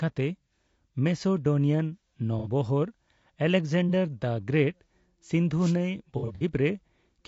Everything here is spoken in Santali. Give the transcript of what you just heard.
ᱞᱮᱠᱟᱛᱮ, ᱢᱮᱥᱮᱰᱳᱱᱤᱭᱟᱱ ᱱᱳᱣᱵᱚᱦᱚᱨ (ᱟᱞᱮᱠᱡᱟᱱᱰᱟᱨ ᱫᱟ ᱜᱨᱮᱴ) ᱥᱤᱱᱫᱷᱩ ᱱᱟᱹᱭ ᱵᱼᱰᱷᱤᱯ ᱨᱮ